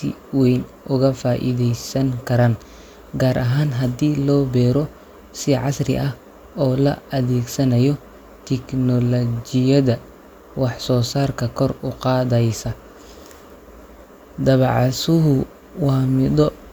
weyn uga faa’iideysan karaan, gaar ahaan haddii loo beero si casri ah oo la adeegsanayo tignoolajiyadda wax-soo-saarka kor u qaadaysa. Dabacasuhu waa midho